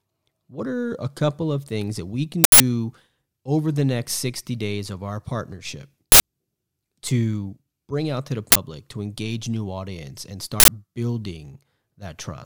what are a couple of things that we can do over the next 60 days of our partnership to bring out to the public to engage new audience and start building that trust.